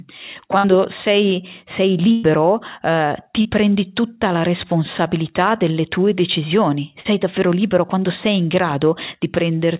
quando sei, sei libero, uh, ti prendi tutta la responsabilità delle tue decisioni. Sei davvero libero quando sei in grado di prenderti